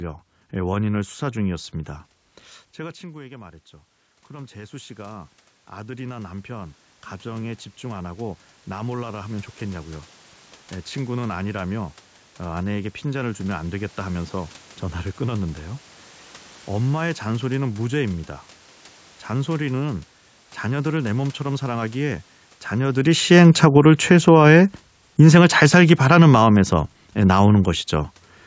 살려 예, 원인을 수사 중이었습니다. 제가 친구에게 말했죠. 그럼 재수 씨가 아들이나 남편, 가정에 집중 안 하고 나 몰라라 하면 좋겠냐고요. 예, 친구는 아니라며 어, 아내에게 핀잔을 주면 안 되겠다 하면서 전화를 끊었는데요. 엄마의 잔소리는 무죄입니다. 잔소리는 자녀들을 내 몸처럼 사랑하기에 자녀들이 시행착오를 최소화해 인생을 잘 살기 바라는 마음에서 나오는 것이죠.